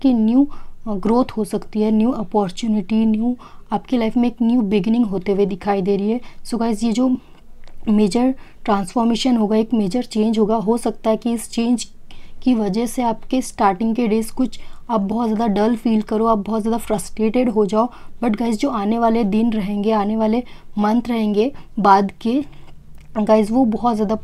कि new growth हो सकती है न्यू अपॉर्चुनिटी न्यू आपकी लाइफ में एक न्यू बिगिनिंग होते हुए दिखाई दे रही है सो so गाइज ये जो मेजर ट्रांसफॉर्मेशन होगा एक मेजर चेंज होगा हो सकता है कि इस चेंज की वजह से आपके स्टार्टिंग के डेज कुछ आप बहुत ज़्यादा डल फील करो आप बहुत ज़्यादा फ्रस्ट्रेटेड हो जाओ बट गाइज जो आने वाले दिन रहेंगे आने वाले मंथ रहेंगे बाद के गाइज वो बहुत ज़्यादा